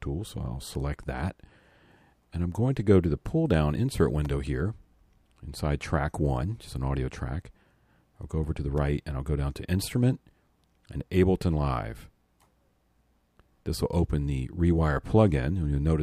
Tools. So I'll select that. And I'm going to go to the pull down insert window here inside track one, just an audio track. I'll go over to the right and I'll go down to Instrument and Ableton Live. This will open the Rewire plugin, and you'll notice